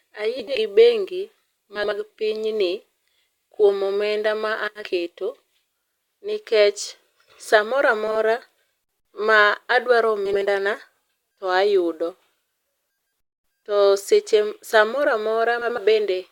ayie gi bengi mag pinyni kuom omenda ma aketo nikech saa amoro amora ma adwaro omenda na to ayudo, to seche, saa moro amora ma bende